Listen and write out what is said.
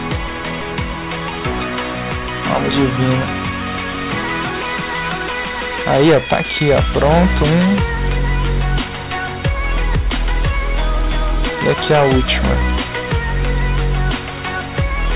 Vamos divino. Aí, ó, tá aqui, ó, pronto, um. E aqui a última.